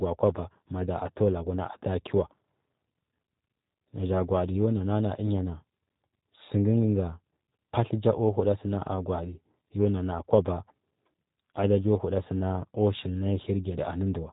gwaa kwaba mada atɚwa lagu na da kiwa na ja gwa aɗi ko no naa na, a lnyana sɚ ngɚ ngɚ ngɚ patlɚ ja huɗa sɚ na a gwa aɗi yo na naa kwaba ada jo huɗa sɚna o shilna nyi hirgya ɗi anɚ ndɚ wa